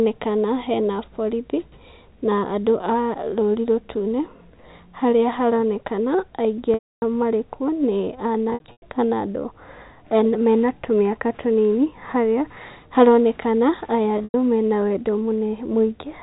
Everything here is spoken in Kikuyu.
haronekana hena borithi na andũ a rũri rũtune, harĩa haronekana aingĩ marĩkuo nĩ anake, kana andũ me na tũmĩaka tũnini, harĩa haronekana aya andũ mena wendo mũingĩ.